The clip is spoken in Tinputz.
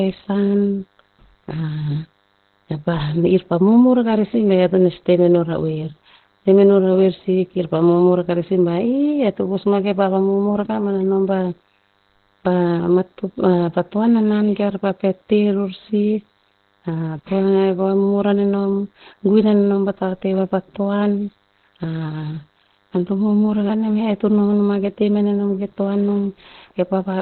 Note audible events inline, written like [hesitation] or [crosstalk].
Vahesan, [hesitation] ir pa momor akah rer sih beo to tenes temeno ra oer. Temeno ra oer sih kir pa momor aka rer sih ba ihh, eh to vos ma kepa vamomor akah ban anon pa- pa matop, [hesitation] pa toan hanan kear pa pet te ror sih. [hesitation] e to vamomor anenom, guin anenom apa tate vapa toan. [hesitation] nom to momor akah nem, eto nonoma ke te mia nenom ke toan nom. E pah